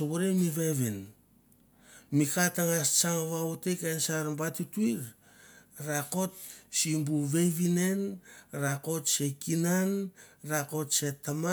vore mi vevin, mi ka tangas tsang vaute ken sa b tutuir rakot simbu vevinen, rakot se kinan, rakot se taman